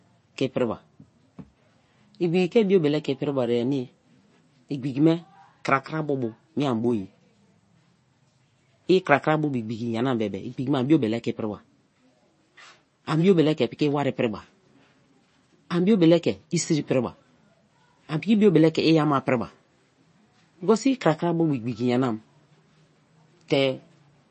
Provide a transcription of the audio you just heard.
kei priba, igbiki ke biobele ke-i pri burie ani, igbiki me krakra bu bu ana bo ye, i krakra bubu igbiki nyana bebe, igbiki me ani biobele ke i priba, ani biobele ke piki iwari priba, an biobele ke i siri priba, an piki biobele ke i ama priba because i krakra me bu igbiki nyanam, te